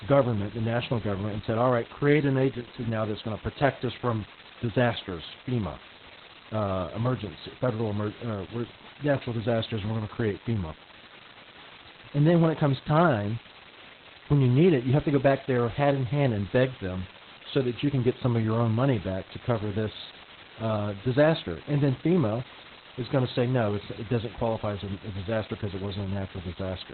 government, the national government, and said, all right, create an agency now that's going to protect us from disasters, FEMA uh, emergency, federal emer- uh, natural disasters, and we're going to create FEMA. And then when it comes time, when you need it, you have to go back there hat in hand and beg them so that you can get some of your own money back to cover this uh, disaster. And then FEMA is going to say, no, it doesn't qualify as a disaster because it wasn't a natural disaster.